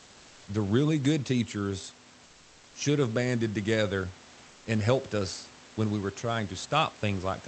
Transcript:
the really good teachers should have banded together and helped us when we were trying to stop things like